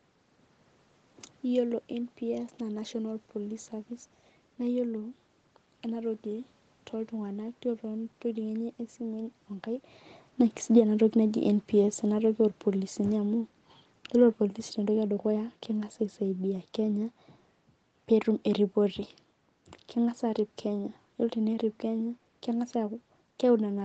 Iyiolo nps na national police service an iyolo enatoki na kesidai enatoki naji nps amu ore irpolisi entoki edukuya kengasa aret kenya minoto eripoto lkeyau